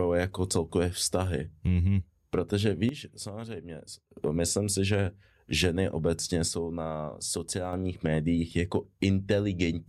jako celkové vztahy. Mm-hmm. Protože víš, samozřejmě, myslím si, že ženy obecně jsou na sociálních médiích jako inteligentnější